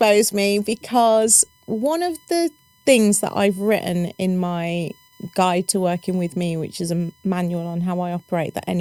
exposed me because one of the things that I've written in my guide to working with me, which is a manual on how I operate that